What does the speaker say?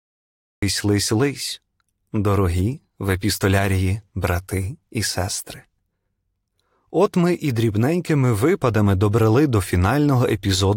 Лись, лись, лись, дорогі в епістолярії брати і сестри. От ми і дрібненькими випадами добрели до фінального епізоду